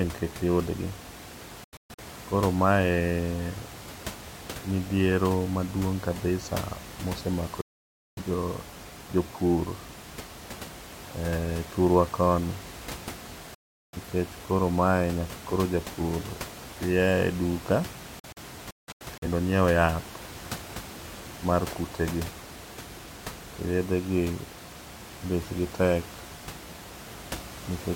kik yudgo koo mae midhiero maduong' kabisa mosemako jopur thurwa koni. Nikech koro mae nyaka koro japur dhi e duka kendo nyiew yath mar kutegi to yedhegi bechgi tek nikech